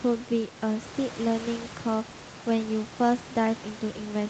could be a steep learning curve when you first dive into